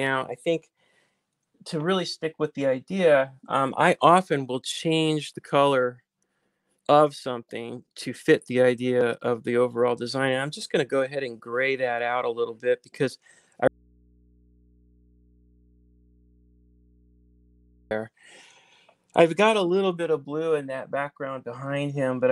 now, I think to really stick with the idea, um, I often will change the color of something to fit the idea of the overall design. And I'm just going to go ahead and gray that out a little bit because I there. I've got a little bit of blue in that background behind him, but